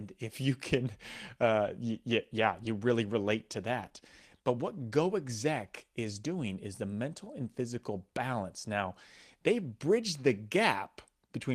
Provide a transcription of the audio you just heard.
if you can. Uh, y- y- yeah, you really relate to that. But what Go Exec is doing is the mental and physical balance. Now, they bridge the gap between